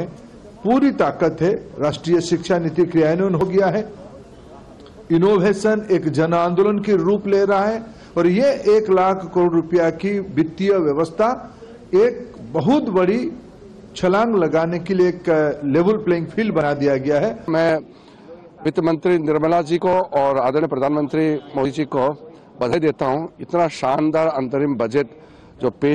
पूरी ताकत है राष्ट्रीय शिक्षा नीति क्रियान्वयन हो गया है इनोवेशन एक जन आंदोलन के रूप ले रहा है और ये एक लाख करोड़ रुपया की वित्तीय व्यवस्था एक बहुत बड़ी छलांग लगाने के लिए एक लेवल प्लेइंग फील्ड बना दिया गया है मैं वित्त मंत्री निर्मला जी को और आदरणीय प्रधानमंत्री मोदी जी को बधाई देता हूं इतना शानदार अंतरिम बजट जो पेश